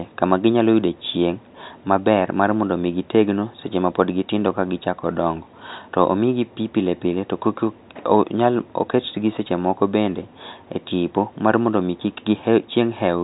kumaginyaloyudoe chieng' maber marmondomii gitegno sechema pod gitindo ka gichako dongo, to omigi pii pilepile to kik onyal oketgi sechemoko bende e tipo mar mondomii kik chieng hewgi